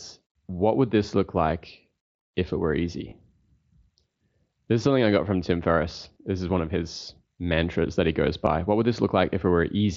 what would this look like if it were easy? This is something I got from Tim Ferriss. This is one of his mantras that he goes by. What would this look like if it were easy?